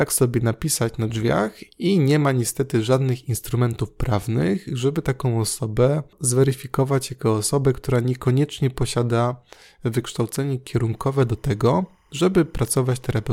tak sobie napisać na drzwiach i nie ma niestety żadnych instrumentów prawnych, żeby taką osobę zweryfikować jako osobę, która niekoniecznie posiada wykształcenie kierunkowe do tego, żeby pracować